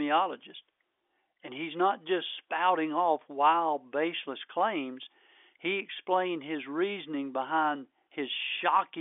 epidemiologist, and he's not just spouting off wild, baseless claims. He explained his reasoning behind his shocking